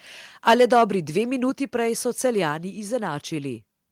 A le dobri dve minuti prej so Celjani izenačili.